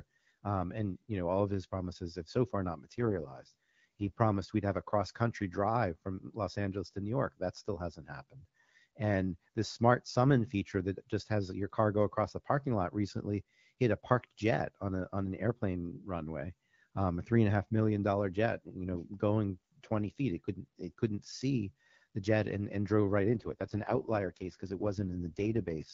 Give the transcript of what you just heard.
um, and you know all of his promises have so far not materialized he promised we'd have a cross country drive from los angeles to new york that still hasn't happened and this smart summon feature that just has your car go across the parking lot recently hit a parked jet on, a, on an airplane runway um, a three and a half million dollar jet, you know, going 20 feet. It couldn't it couldn't see the jet and, and drove right into it. That's an outlier case because it wasn't in the database